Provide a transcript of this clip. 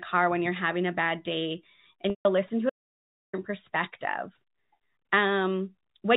car when you're having a bad day and you'll listen to different perspective. Um, when